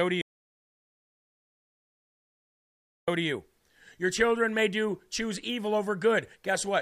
do you. So do you. Your children may do choose evil over good. Guess what?